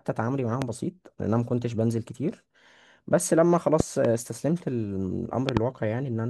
تعاملي معاهم بسيط لأن أنا ما كنتش بنزل كتير بس لما خلاص استسلمت الامر الواقع يعني ان